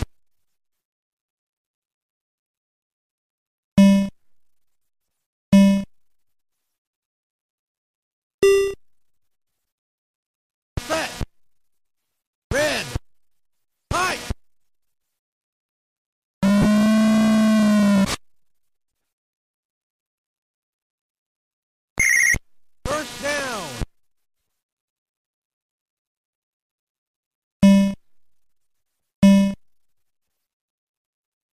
Fat. Red. White. First down.